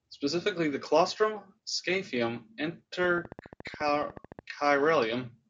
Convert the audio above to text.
specifically the claustrum, scaphium, intercalarium